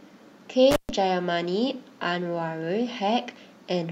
K Jayamani Anwarul Haque and